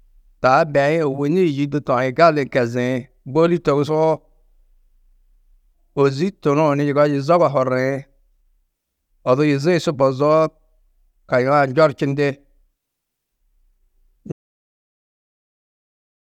Taa beĩ ôwoni yî du toĩ gali keziĩ. Bôli togusoo ôzi tunuũ ni yiga yuzogo horiĩ, odu yuzi-ĩ su bozoo, kayua-ã njorčindi.